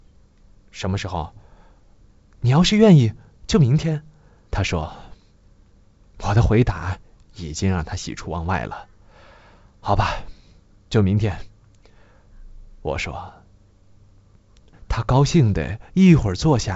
什么时候？你要是愿意，就明天。他说：“我的回答已经让他喜出望外了。”好吧，就明天。我说。他高兴的一会儿坐下，